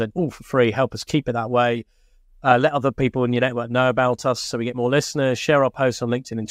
all for free. Help us keep it that way. Uh, let other people in your network know about us so we get more listeners. Share our posts on LinkedIn and